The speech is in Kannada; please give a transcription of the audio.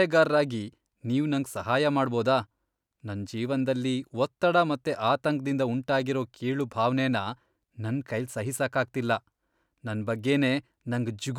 ಆಪ್ತಸಲಹೆಗಾರ್ರಾಗಿ ನೀವ್ ನಂಗ್ ಸಹಾಯ ಮಾಡ್ಬೋದ? ನನ್ ಜೀವನ್ದಲ್ಲಿ ಒತ್ತಡ ಮತ್ತೆ ಆತಂಕ್ದಿಂದ ಉಂಟಾಗಿರೋ ಕೀಳು ಭಾವ್ನೆನ ನನ್ಕೈಲ್ ಸಹಿಸಕ್ಕಾಗ್ತಿಲ್ಲ.. ನನ್ ಬಗ್ಗೆನೇ ನಂಗ್